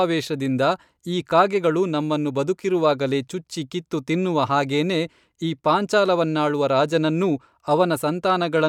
ಕೋಪಾವೇಶದಿಂದ ಈ ಕಾಗೆಗಳು ನಮ್ಮನ್ನು ಬದುಕಿರುವಾಗಲೇ ಚುಚ್ಚಿ ಕಿತ್ತು ತಿನ್ನುವ ಹಾಗೇನೇ ಈ ಪಾಂಚಾಲವನ್ನಾಳುವ ರಾಜನನ್ನೂ ಅವನ ಸಂತಾನಗಳನ್ನೂ